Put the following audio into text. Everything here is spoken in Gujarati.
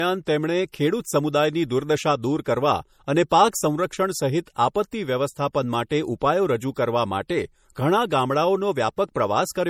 દરમિયાન તેમણે ખેડૂત સમુદાયની દુર્દશા દૂર કરવા અને પાક સંરક્ષણ સહિત આપત્તિ વ્યવસ્થાપન માટે ઉપાયો રજૂ કરવા માટે ઘણા ગામડાઓનો વ્યાપક પ્રવાસ કર્યો